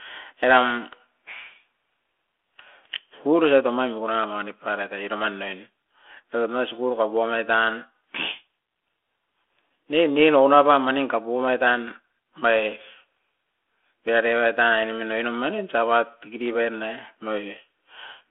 Eram kuroro to main mikuna ra manip parait era manaen, oirat naisi puaka buangait tan. Nin ninou napa maningka pobait tan, mai era era tan era mane nou manin os abat diki diki berna noi e.